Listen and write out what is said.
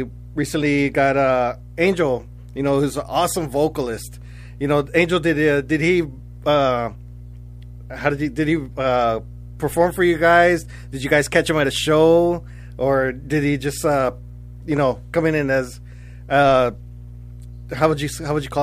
recently got uh, Angel. You know, who's an awesome vocalist. You know, Angel did uh, did he uh, how did he did he uh, perform for you guys? Did you guys catch him at a show, or did he just uh, you know come in as uh, how would you how would you call